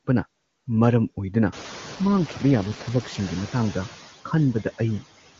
ꯃꯔꯝ ꯑꯣꯏꯗꯨꯅ ꯃꯥꯡꯈꯤꯕ ꯌꯥꯕ ꯊꯕꯛꯁꯤꯡꯒꯤ ꯃꯇꯥꯡꯗ ꯈꯟꯕꯗ ꯑꯩ